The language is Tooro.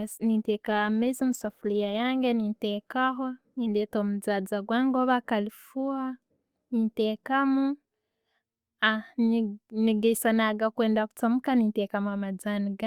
amaiizi musefulya yange, ntekaho. Nendeta 0mujaja gwange orba kalifuha, nentekamu. Negaisana negakwenda kuchamuka, nentekamu amajaani